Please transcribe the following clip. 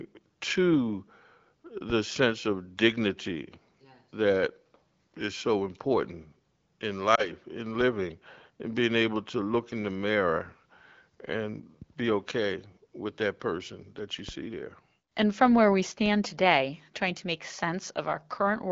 to the sense of dignity yes. that is so important in life, in living, and being able to look in the mirror and be okay with that person that you see there. And from where we stand today, trying to make sense of our current